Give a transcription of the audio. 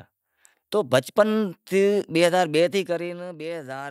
تو بچپن بئے ہزار بئے سیں لے کرے بئے ہزار